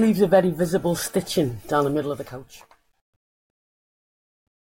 leaves a very visible stitching down the middle of the couch.